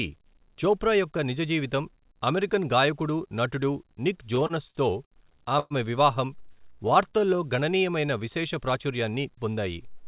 చోప్రా యొక్క నిజ జీవితం, అమెరికన్ గాయకుడు, నటుడు నిక్ జోనస్తో ఆమె వివాహం, వార్తల్లో గణనీయమైన విశేష ప్రాచుర్యాన్ని పొందాయి.